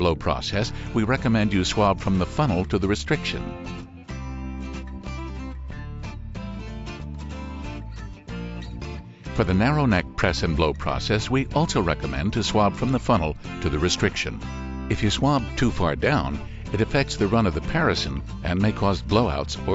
blow process, we recommend you swab from the funnel to the restriction. For the narrow neck press and blow process, we also recommend to swab from the funnel to the restriction. If you swab too far down, it affects the run of the parison and may cause blowouts or